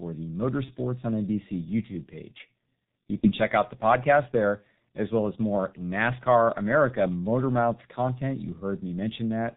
for the Motorsports on NBC YouTube page. You can check out the podcast there, as well as more NASCAR America Motormouths content. You heard me mention that